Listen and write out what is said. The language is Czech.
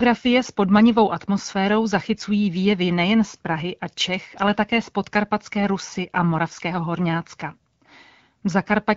fotografie s podmanivou atmosférou zachycují výjevy nejen z Prahy a Čech, ale také z podkarpatské Rusy a moravského Horňácka. V Zakarpatí